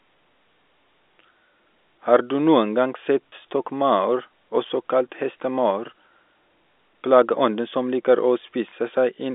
Har du noen gang sett stokkmaur, også kalt hestemaur, plageånden som liker å spise seg inn